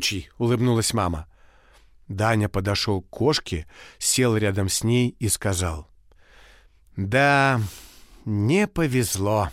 случай», — улыбнулась мама. Даня подошел к кошке, сел рядом с ней и сказал. «Да, не повезло.